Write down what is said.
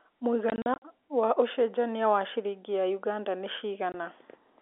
mũigana wa ũcenjanĩa wa ciringi ya Uganda nĩ cigana